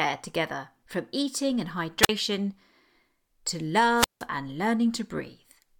care together from eating and hydration to love and learning to breathe